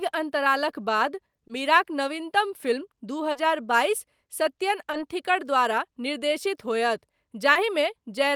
अन्तरालक बाद, मीराक नवीनतम फिल्म दू हजार बाइस सत्यन अंथिकड़ द्वारा निर्देशित होयत, जाहिमे